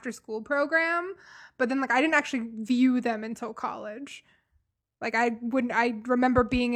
school program, but then like I didn't actually view them until college. Like I wouldn't I remember being